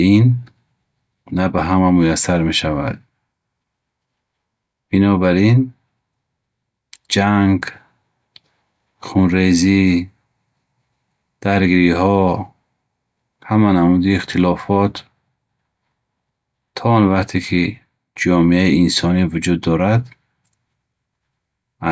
ин, на ба ҳама муяссар мешавад. Бинобар ин, ҷанг, хунрезӣ, даргириҳо, ҳама намуди ихтилофот, то он вақте ки ҷомеаи инсонӣ вуҷуд дорад,